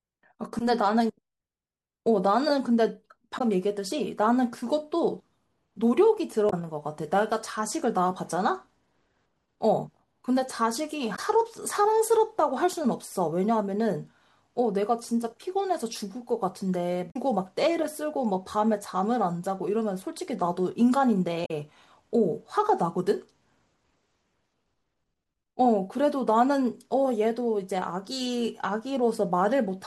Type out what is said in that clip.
아, 근데 나는, 어, 나는 근데 방금 얘기했듯이 나는 그것도 노력이 들어가는 것 같아. 내가 자식을 낳아봤잖아? 어. 근데 자식이 사롭, 사랑스럽다고 할 수는 없어. 왜냐하면은, 어, 내가 진짜 피곤해서 죽을 것 같은데, 울고, 막 떼를 쓸고, 막 밤에 잠을 안 자고 이러면 솔직히 나도 인간인데, 어, 화가 나거든? 어, 그래도 나는, 어, 얘도 이제 아기, 아기로서 말을 못하기